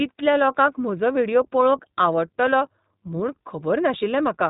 इतल्या लोकांक म्हजो व्हिडियो पळोवंक आवडटलो म्हूण खबर नाशिल्लें म्हाका!